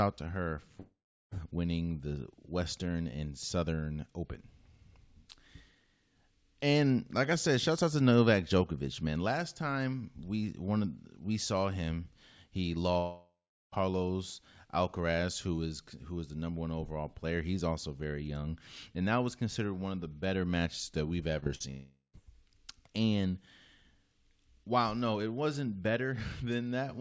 out to her for winning the Western and Southern Open. And like I said, shouts out to Novak Djokovic, man. Last time we one we saw him, he lost Carlos Alcaraz, who is who is the number one overall player. He's also very young, and that was considered one of the better matches that we've ever seen. And wow, no, it wasn't better than that